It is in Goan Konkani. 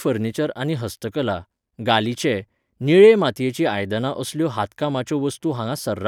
फर्निचर आनी हस्तकला, गालिचे, निळे मातयेचीं आयदनां असल्यो हातकामाच्यो वस्तू हांगा सर्रास